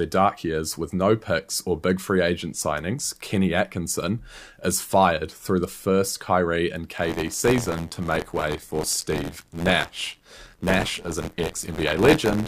dark years with no picks or big free agent signings, Kenny Atkinson, is fired through the first Kyrie and KD season to make way for Steve Nash. Nash is an ex NBA legend